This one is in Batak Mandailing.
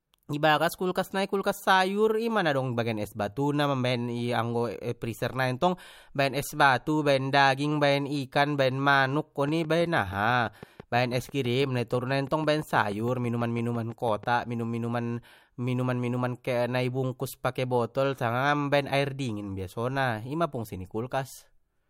I bagas kulkas nai kulkas sayur ima nadong i bagen es batuna mambaen anggo freezer nai ntong baen es batu baen daging baen ikan baen manuk oni baen aha baen es krim na toru nai ntong baen sayur minuman minuman kotak minum minuman-minuman minuman na i bungkus pake botol sanga mam baen air dingin biasona ima fungsi ni kulkas.